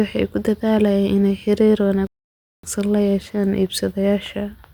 waxay ku dadaalaan inay xiriir wanaagsan la yeeshaan iibsadayaasha.